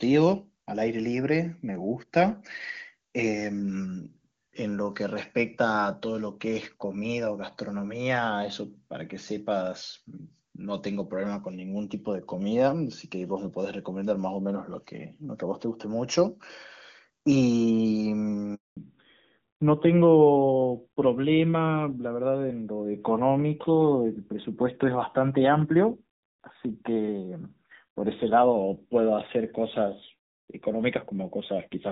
deportivo, al aire libre, me gusta. Em, en lo que respecta a todo lo que es comida o gastronomía, eso para que sepas, no tengo problema con ningún tipo de comida, así que vos me podés recomendar más o menos lo que, lo que a vos te guste mucho. Y mm, no tengo problema, la verdad, en lo económico, el presupuesto es bastante amplio, así que mm, por ese lado puedo hacer cosas económicas como cosas quizás